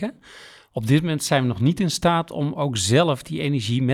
Op dit moment zijn we nog niet in staat om ook zelf die energie met